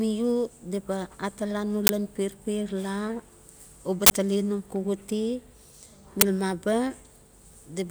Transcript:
mi u di ba atala no lan perper la uba tali num xuxute mil maba fi